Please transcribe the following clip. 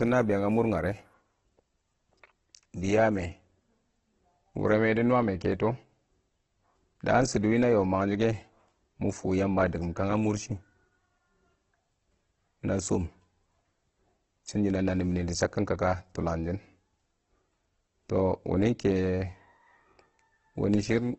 nabɪyang a mʊr ngarɛ, dɪ yamɛ, wʊrɛ mɛ dɪ nwamɛ kɛtɔ, daan shɪdɔ wɪ na yɔ mang shɪ kɛ, mɪ fʊ Yamba a dɪkkɪn kang a mʊr shɪ, na chʊm shɪnshɪn a nan nɪ mɪnɪ dɪ shakkɪn kaka tʊlang shɪn toh wɪnɪ ɪng kɛ wani shɪrr,